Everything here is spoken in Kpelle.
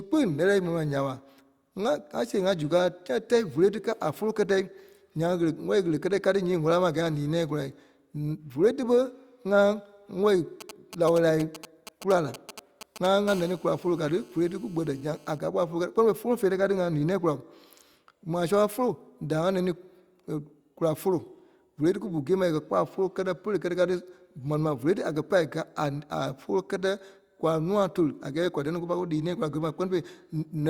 Kpîŋ nɛ́lɛɛ mɛni ma nya ɓa ŋá- ŋá seɣe ŋa su káa tɛ tɛ vólo tí kaa a vòlo kɛ̀tɛ nyaŋ ɣele ŋ́ɔi ɣele kɛ́tɛ ka tí nyi wɛli a ma ŋá wɛlii ŋa lii-nɛ̃ɛ kula. Vólo tí ɓe ŋà ŋ́ɔi nao-laa kula la. ŋá ŋa neni kula fòlo ka tí vòlo tí kùkpɛtɛ nyaŋ a kɛ̀ kpa fòlo kpɛ́ni fêi fólo feerɛ ka tí ŋa lii-nɛ̃ɛ kula. Maa sɔlɔ fòlo da ŋa neni a kula fòlo. Vòlo tí ku bù gîe ma a kɛ̀ kpɔ́ a fólo pɛ́lɛ kɛ́tɛ ka tí. Mɛni ma vòlo tí a kɛ̀ pai káa a- a fólo kɛ́tɛ kwa núa tóli a kɛ́ɛ kwa dîa-ni kù pa lii-nɛ̃ɛ kula gîe ma kpɛ́ni fêi